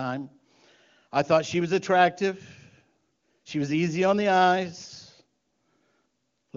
time. I thought she was attractive. She was easy on the eyes.